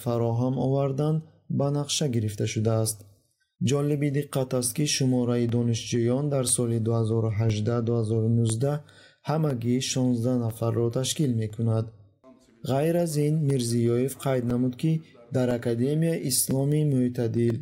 фароҳам овардан ба нақша гирифта шудааст ҷолиби диққат аст ки шумораи донишҷӯён дар соли 2018-2019 ҳамагӣ 16 нафарро ташкил мекунад ғайр аз ин мирзиёев қайд намуд ки дар академияи исломи мӯътадил